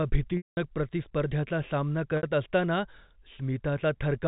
भीतीजनक प्रतिस्पर्ध्याचा सामना करत असताना स्मिताचा थरकाप